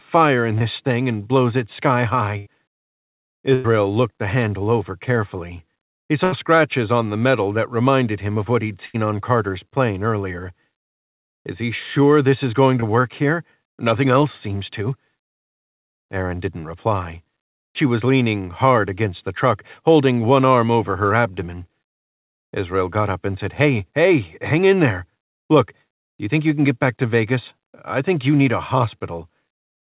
fire in this thing and blows it sky high. Israel looked the handle over carefully. He saw scratches on the metal that reminded him of what he'd seen on Carter's plane earlier. Is he sure this is going to work here? Nothing else seems to. Aaron didn't reply. She was leaning hard against the truck, holding one arm over her abdomen. Israel got up and said, Hey, hey, hang in there. Look, do you think you can get back to Vegas? I think you need a hospital.